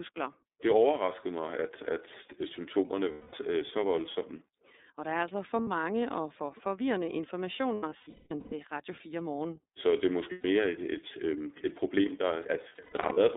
muskler. Det overraskede mig, at, at symptomerne øh, så voldsomme. Og der er altså for mange og for forvirrende informationer, siger han til Radio 4 Morgen. Så det er måske mere et, et, øhm, et problem, der, at, at der har været for